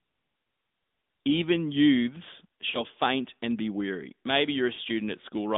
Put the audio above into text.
Even youths shall faint and be weary. Maybe you're a student at school right